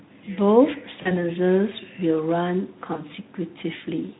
both sentences will run consecutively